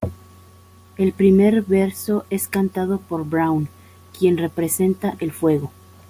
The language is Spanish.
El primer verso es cantado por Brown, quien representa el fuego.